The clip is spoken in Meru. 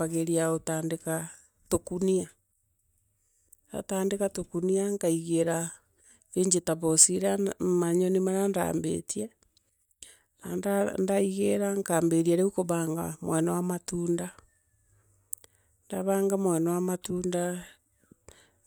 mpaambagiria utandika tukunia, ndatandika tukunia. nkaigira vegetables irea manyoni marea nthambirie na ndaigira nkaambina riu kubanga mwena matunda. Ndabaanga mweno matunda